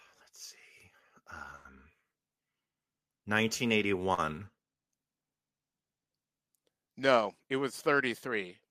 Let's see. Um, 1981. No, it was 33,